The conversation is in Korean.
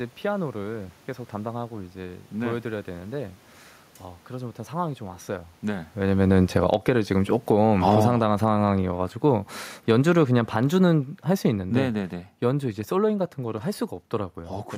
피아노를 계속 담당하고 이제 네. 보여드려야 되는데 어, 그러지 못한 상황이 좀 왔어요. 네. 왜냐면은 제가 어깨를 지금 조금 아. 부상당한 어. 상황이어가지고 연주를 그냥 반주는 할 수 있는데 네네네. 네, 네. 연주 이제 솔로인 같은 거를 할 수가 없더라고요. 어, 그